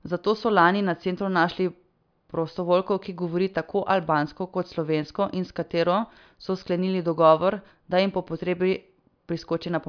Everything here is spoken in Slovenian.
Zato so lani na centru našli prostovoljko, ki govori tako albansko kot slovensko in s katero so sklenili dogovor, da jim po potrebi priskoči na